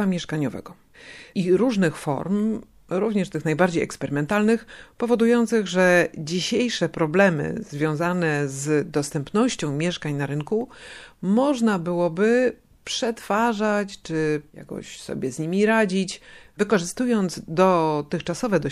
mieszkaniowego i różnych form, również tych najbardziej eksperymentalnych, powodujących, że dzisiejsze problemy związane z dostępnością mieszkań na rynku można byłoby przetwarzać czy jakoś sobie z nimi radzić, wykorzystując dotychczasowe